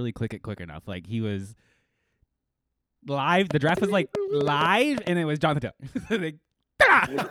click it quick enough. Like he was live. The draft was like live, and it was Jonathan Taylor.